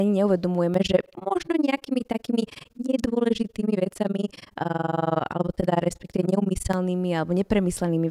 ani neuvedomujeme, že možno nejakými takými nedôležitými vecami eh, alebo teda respektíve neumyselnými alebo nepremyslenými